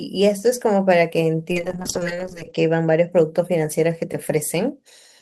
y esto es como para que entiendas más o menos de qué van varios productos financieros que te ofrecen,